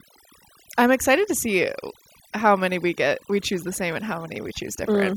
I'm excited to see how many we get we choose the same and how many we choose different mm.